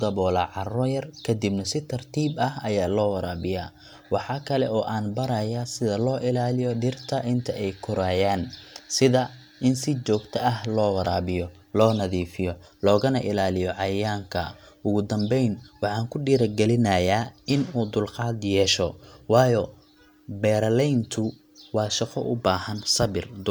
daboolaa carro yar kadibna si tartiib ah ayaa loo waraabiyaa. Waxa kale oo aan barayaa sida loo ilaaliyo dhirta inta ay korayaan sida in si joogto ah loo waraabiyo, loo nadiifiyo, loogana ilaaliyo cayayaanka. Ugu dambayn, waxaan ku dhiirrigelinayaa in uu dulqaad yeesho, waayo beeralayntu waa shaqo u baahan sabir,